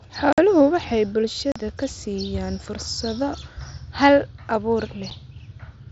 Xooluhu waxay bulshada ka siiyaan fursado hal abuur leh.